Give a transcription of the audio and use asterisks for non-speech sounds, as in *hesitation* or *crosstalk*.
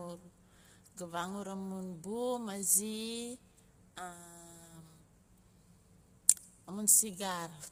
ga vangor amun bu ma zi *hesitation* amun sigar